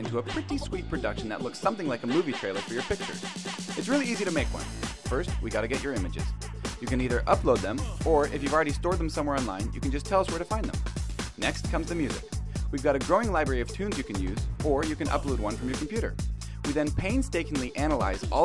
into a pretty sweet production that looks something like a movie trailer for your picture. It's really easy to make one. First, we gotta get your images. You can either upload them, or if you've already stored them somewhere online, you can just tell us where to find them. Next comes the music. We've got a growing library of tunes you can use, or you can upload one from your computer. We then painstakingly analyze all